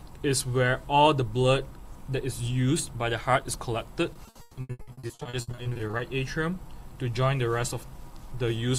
is where all the blood that is used by the heart is collected and then it discharges back into the right atrium to join the rest of the used